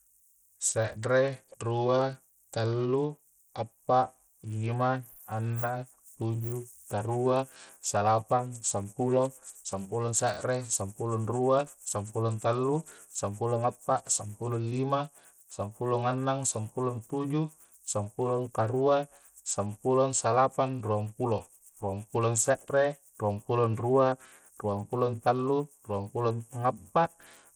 Se're rua tallu ngappa lima annang tuju karua salapang sampulo sampulo se're sampulo ruang sampulo tellu sampulo ngappa sampulo lima sampulo ngannang sampulo ntuju sampulo karuan sampulong salapang ruang pulong ruang pulong se're ruang pulong rua ruang pulo tallu ruang pulong tallu ruang pulong ngappa